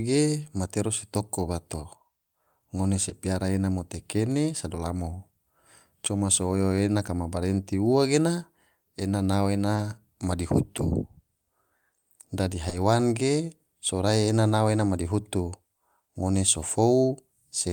ge matero se toko bato, ngone se piara ena mote kene sado lamo coma so oyo ena kama barenti ua ge, ena nao ena ma madihutu, dadi haiwan ge sorai ena nao ena ma madihitu, ngone so fou se